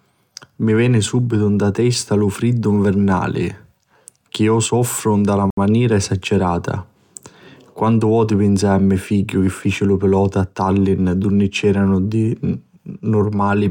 mi veni subitu 'n testa lu friddu nvirnali che iu soffru nta na manera esagirata. Quantu voti pinsai a me figghiu chi fici lu pilota a Tallin dunni c'eranu di nurmali